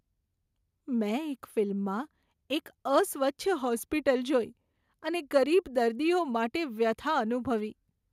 મેં એક ફિલ્મમાં એક અસ્વચ્છ હોસ્પિટલ જોઈ અને ગરીબ દર્દીઓ માટે વ્યથા અનુભવી.